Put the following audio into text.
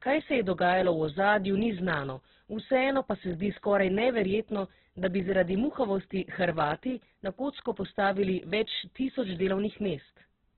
Kaj se je dogajalo v ozadju, ni znano, vseeno pa se zdi skoraj neverjetno, da bi zaradi muhavosti Hrvati na kocko postavili več tisoč delovnih mest.